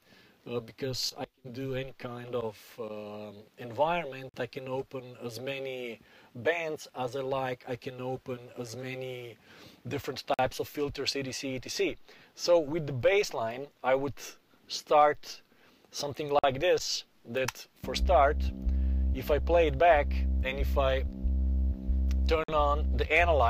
because I can do any kind of um, environment. I can open as many bands as I like. I can open as many different types of filters, etc, etc. So with the baseline, I would start something like this that for start, if I play it back and if I turn on the analyzer,